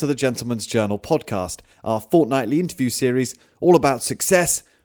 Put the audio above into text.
the Gentleman's Journal podcast, our fortnightly interview series all about success,